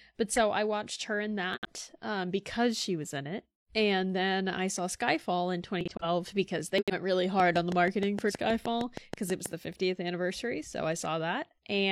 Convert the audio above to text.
But so I watched her in that um, because she was in it. And then I saw Skyfall in 2012 because they went really hard on the marketing for Skyfall because it was the 50th anniversary. So I saw that.